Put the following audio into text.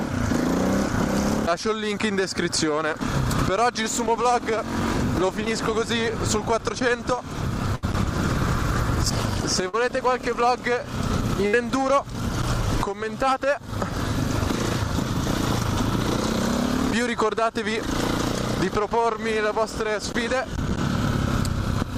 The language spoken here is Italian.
Lascio il link in descrizione. Per oggi il sumo vlog lo finisco così sul 400. Se volete qualche vlog in enduro commentate Io ricordatevi di propormi le vostre sfide,